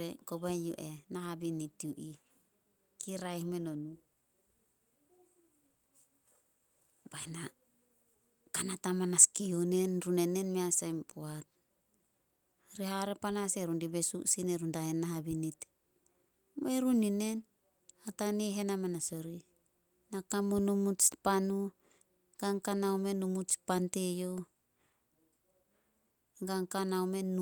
re koba yu eh, na habinit yu ih ke raeh meno nuh." Bae na kanat hamanas ge youh enen, run enen mei asah in poat. Ri hare panas erun di besu sin na habinit. Be run yu nen, hatania hen amanas orih. Naka numun tsi pan nuh, kanka na meh numun tsi pan teyouh, ganka nao meh nu